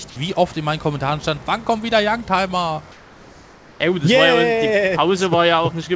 nicht, wie oft in meinen Kommentaren stand, wann kommt wieder Youngtimer? Ey, das yeah. war ja, die Pause war ja auch nicht